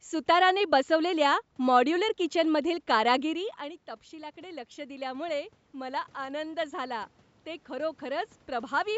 सुताराने बसवलेल्या मॉड्यूलर किचनमधील कारागिरी आणि तपशीलाकडे लक्ष दिल्यामुळे मला आनंद झाला. ते खरोखरच प्रभावी